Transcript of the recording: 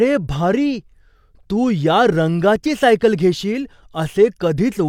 अरे, भारी! तू या रंगाची सायकल घेशील असे कधीच